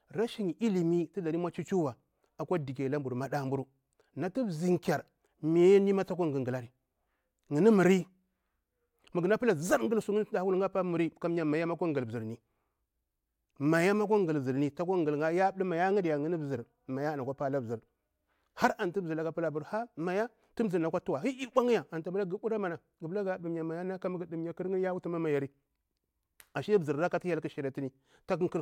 Rashin ilimi ana kwa dike lamburu maɗa mburu natu mzim khair natu mayarni ma takwa gahgahlari, mu ganatu gapila zari gahgal suni ta wula iri laka kamyar maya ma takwa gahgal mzir, kamya antu mzir pila ala mayarni mugha ɗimya ƙar'ya ya wuta ma maya damau amari mzin kyar akwa thiɓa